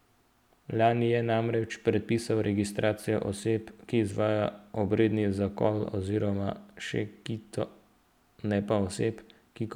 Lani je namreč predpisal registracijo oseb, ki izvajajo obredni zakol oziroma šekito, ne pa oseb, ki